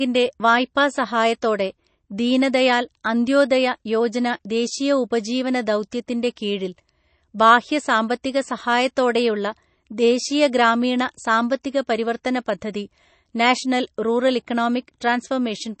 വായ്പാ സഹായത്തോടെ ദീൻദയാല്‍ അന്ത്യോദയ യോജന ദേശീയ ഉപജീവന ദൗത്യത്തിന്‍റെ കീഴില്‍, ബാഹ്യ സാമ്പത്തിക സഹായത്തോടെയുള്ള ദേശീയ ഗ്രാമീണ സാമ്പത്തിക പരിവർത്തന പദ്ധതി നാഷണല്‍ റൂറല്‍ ഇക്കണോമിക് ട്രാന്‍സ്ഫോമേഷന്‍